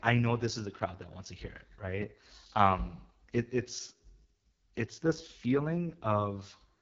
I know this is a crowd that wants to hear it, right? Um, it, it's it's this feeling of